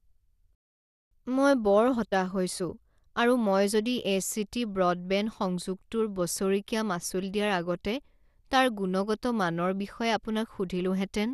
মই বৰ হতাশ হৈছোঁ আৰু মই যদি এচিটি ব্ৰডবেণ্ড সংযোগটোৰ বছৰেকীয়া মাচুল দিয়াৰ আগতে তাৰ গুণগত মানৰ বিষয়ে আপোনাক সুধিলোহেঁতেন।